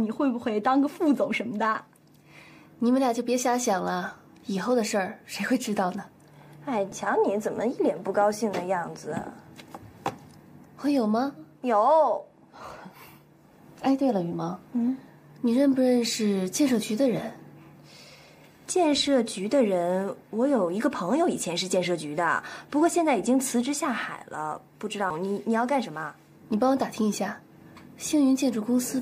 你会不会当个副总什么的？你们俩就别瞎想了，以后的事儿谁会知道呢？哎瞧你怎么一脸不高兴的样子？我有吗？有。哎对了，羽毛，嗯，你认不认识建设局的人？建设局的人，我有一个朋友以前是建设局的，不过现在已经辞职下海了，不知道用。你你要干什么？你帮我打听一下，星云建筑公司